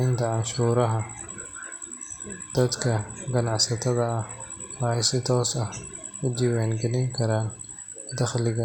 bixinta canshuurta. Dadka ganacsatada ah waxay si toos ah u diiwaangelin karaan dakhliga,